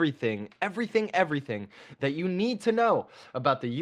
everything, everything, everything that you need to know about the